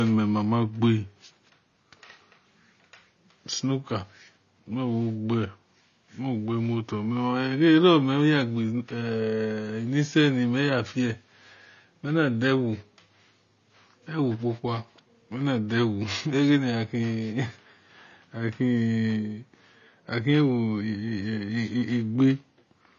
memamage siloka mewoge magemuta avenini averonimeya genisenimeyaf menadahu opa menadahu egeniahi ahuigeamowoma